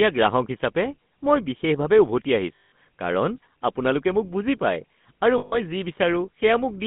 গ্ৰাহক হিচাপে, মই বিশেষভাৱে উভতি আহিছোঁ কাৰণ আপোনালোকে মোক বুজি পায় আৰু মই যি বিচাৰোঁ সেয়া মোক